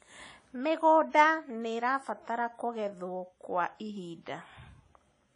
mĩgũnda nĩirabatara kugethwo kwa ihinda